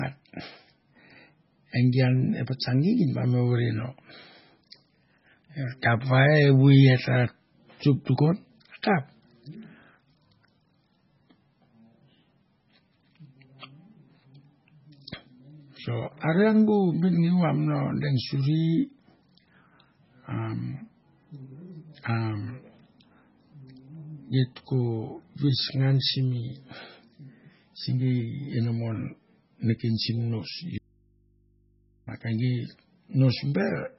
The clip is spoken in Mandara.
mat, e gi an e patsa gi, gi ta ba me vore no, kapa va evoi et ra tsop tukon. So are an bu benengeu am no deng suri umm umm geit ko ves ngan simi se gei inamon neken simi i nos Ma ke gei nos ber